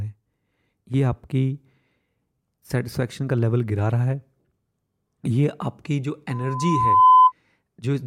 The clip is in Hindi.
हैं ये आपकी सेटिस्फैक्शन का लेवल गिरा रहा है ये आपकी जो एनर्जी है जो